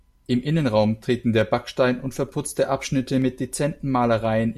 Im Innenraum treten der Backstein und verputzte Abschnitte mit dezenten Malereien